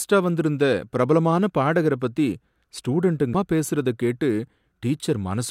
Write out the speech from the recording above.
கெஸ்ட்டா வந்திருந்த பிரபலமான பாடகர பத்தி ஸ்டுடென்டுங்க பேசுறத கேட்டு, டீச்சர்